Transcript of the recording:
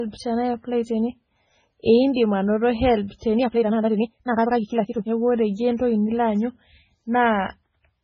tenaa apply tene?. Ee idim anoto HELB tenakata tene na kapikaki kila kitu neeku ore iyie entoki nilo anyu naa